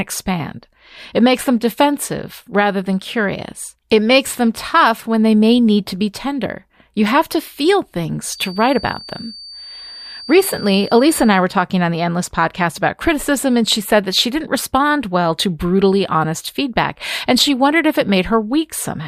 expand. It makes them defensive rather than curious. It makes them tough when they may need to be tender. You have to feel things to write about them. Recently, Elisa and I were talking on the Endless podcast about criticism, and she said that she didn't respond well to brutally honest feedback, and she wondered if it made her weak somehow.